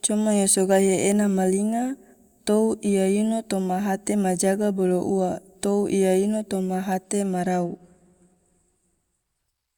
coma yo sogahi ena ma linga tou iya ino toma hate ma jaga bolo ua tou iya ino toma hate ma rau.